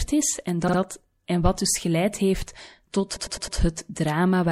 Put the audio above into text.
is en, dat, en wat dus geleid heeft tot het drama